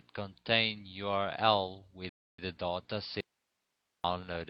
contain URL where the dataset downloaded.